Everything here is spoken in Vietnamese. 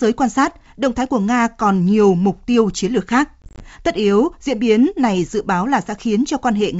giới quan sát, động thái của Nga còn nhiều mục tiêu chiến lược khác – Tất yếu, diễn biến này dự báo là sẽ khiến cho quan hệ